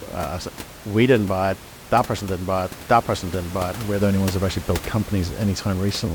uh, asset. We didn't buy it. That person didn't buy it. That person didn't buy it. And we're the only ones that have actually built companies at any time recently.